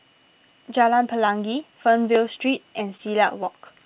Jalan Pelangi Fernvale Street and Silat Walk